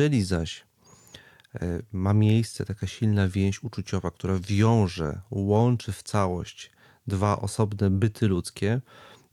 Jeżeli zaś e, ma miejsce taka silna więź uczuciowa, która wiąże, łączy w całość dwa osobne byty ludzkie,